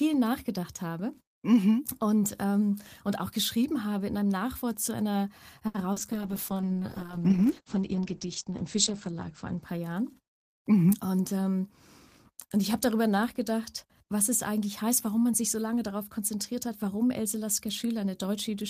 nachgedacht habe. Mhm. Und, ähm, und auch geschrieben habe in einem Nachwort zu einer Herausgabe von, ähm, mhm. von ihren Gedichten im Fischer Verlag vor ein paar Jahren. Mhm. Und, ähm, und ich habe darüber nachgedacht, was es eigentlich heißt, warum man sich so lange darauf konzentriert hat, warum Else Lasker-Schüler, eine deutsch-jüdische